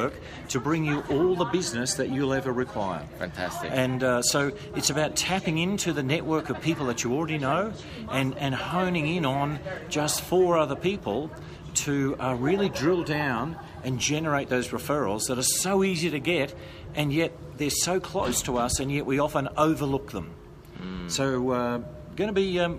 to bring you all the business that you'll ever require. Fantastic. And uh, so it's about tapping into the network of people that you already know, and and honing in on just four other people to uh, really drill down and generate those referrals that are so easy to get and yet they're so close to us and yet we often overlook them. Mm. So uh, Going to be um,